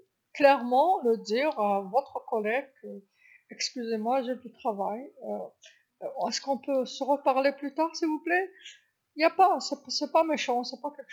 تعمل، عليك أن تقول ذلك بوضوح زميلك اعذرني لدي عمل هل يمكننا التحدث مرة أخرى لاحقًا من فضلك؟ إنه ليس سيئًا، إنه ليس شيئًا